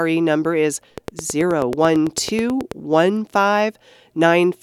number is 01215943.